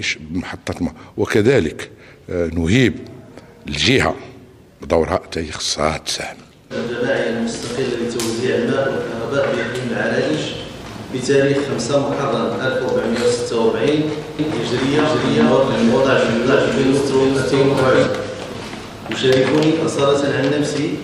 بمحطة ما وكذلك آه، نهيب الجهة بدورها هي خصها تساهم الجماعية المستقلة يعني لتوزيع الماء والكهرباء بحكم العرايش بتاريخ 5 محرم 1446 هجريه الموافق ل 11 يوليو 2024 يشاركني أصالة عن نفسي